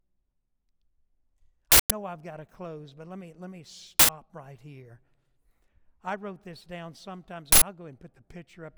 I know I've got to close, but let me, let me stop right here. I wrote this down sometimes, and I'll go and put the picture up